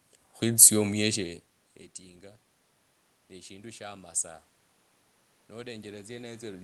akwitsusia omuyeshe etinga meshindu shaa masaa nolenjelele tsenetsyo